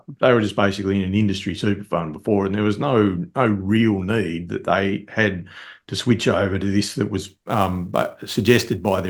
They were just basically in an industry super fund before, and there was no no real need that they had to switch over to this that was um, suggested by their